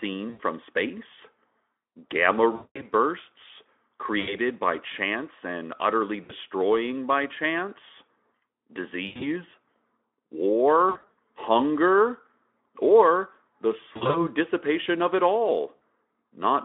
from space, gamma ray bursts created by chance and utterly destroying by chance, disease, war, hunger, or the slow dissipation of it all, not